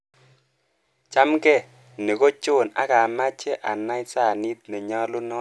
Chamgee, ni ko John akamache anai sanit nenyolunat